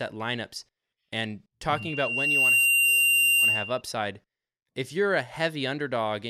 lineups and mm-hmm. talking mm-hmm. about when you want to have floor and when you want to have upside if you're a heavy underdog in